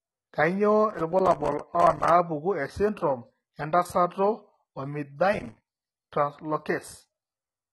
Kainyio irbulabul onaapuku esindirom entasato Ornithine translocase?